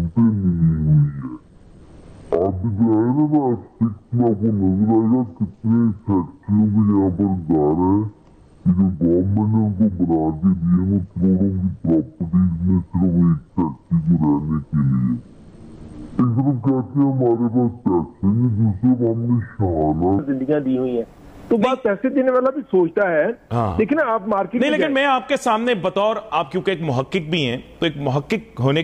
मिली हुई है आप इधर तो आए ना एफ तो सिक्स में आपको नजर आएगा कितने फैक्ट्रियों के यहाँ पर रहे हैं कि जो गवर्नमेंट ने उनको बना के दिए हैं करोड़ों की प्रॉपर्टीज में सिर्फ एक फैक्ट्री को रहने के लिए एक तरफ कहते हैं हमारे पास पैसे नहीं दूसरे हमने शहाना जिंदगियां दी हुई हैं तो बात पैसे देने वाला भी सोचता है हाँ। ना आप मार्केट नहीं लेकिन मैं आपके सामने बतौर आप क्योंकि एक मोहक्क भी हैं तो एक मोहक्क होने